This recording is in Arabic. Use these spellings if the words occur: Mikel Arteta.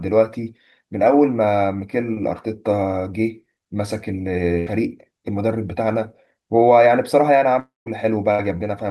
دلوقتي من أول ما ميكيل أرتيتا جه مسك الفريق المدرب بتاعنا هو يعني بصراحة يعني عمل شغل حلو بقى جاب لنا فاهم